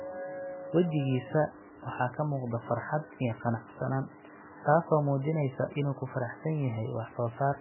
Wajigiisa waxaa ka muuqda farxad iyo qanacsanaan, taasoo muujinaysa inuu ku faraxsan yahay wax soo saarka